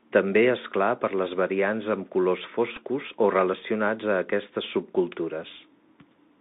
També, és clar; per les variants amb colors foscos o relacionats a aquestes subcultures.